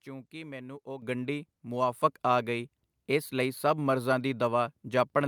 ਚੂੰਕਿ ਮੈਨੂੰ ਉਹ ਗੰਢੀ ਮੁਆਫਕ ਆ ਗਈ, ਇਸ ਲਈ ਸਭ ਮਰਜ਼ਾਂ ਦੀ ਦਵਾ ਜਾਪਣ